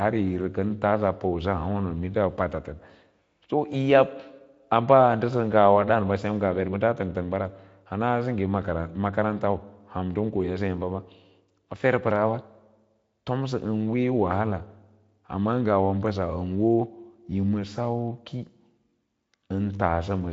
yi rak tass puwass aha wono minda palatan to yiyab a baa nsa sa ngaa ngawawa sem nga betbada tang tang war a, hana a semgge makarantu, makaranrtd han ndan koyasa embabas a fer parawa tomsa an wee wahala amma ngwa mbasan an wo yi ma sanki an taasa ma